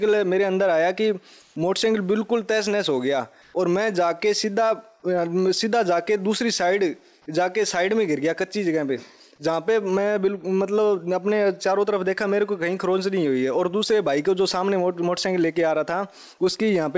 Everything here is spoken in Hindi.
मेरे अंदर आया कि मोटरसाइकिल बिल्कुल तहस नहस हो गया और मैं जाके सीधा सीधा जाके दूसरी साइड जाके साइड में गिर गया कच्ची जगह पे जहाँ पे मैं बिल्कुल मतलब अपने चारों तरफ देखा मेरे को कहीं खरोंच नहीं हुई है और दूसरे भाई को जो सामने मोटरसाइकिल लेके आ रहा था उसकी यहाँ